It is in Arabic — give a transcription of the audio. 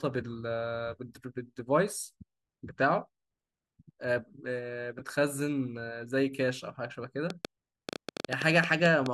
بال... بال- بالديفايس بتاعه آه، آه، بتخزن آه، زي كاش أو حاجة شبه كده يعني حاجة حاجة